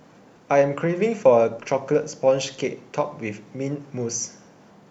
I am craving for a Chocolate Sponge Cake Topped with Mint Mousse